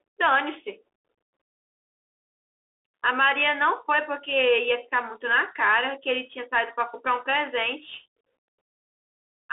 Dane-se. A Maria não foi porque ia ficar muito na cara, que ele tinha saído para comprar um presente.